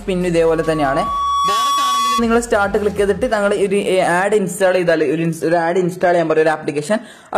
സ്പിന്നും ഇതേപോലെ തന്നെയാണ് ബോണസ് ആണെങ്കിൽ നിങ്ങൾ സ്റ്റാർട്ട് ക്ലിക്ക് ചെയ്തിട്ട് ഞങ്ങൾ ഒരു ആഡ് ഇൻസ്റ്റാൾ ചെയ്താൽ ഒരു ഒരു ആഡ് ഇൻസ്റ്റാൾ ചെയ്യാൻ പറയും ഒരു ആപ്ലിക്കേഷൻ